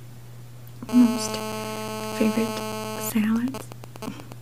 Most favorite salads,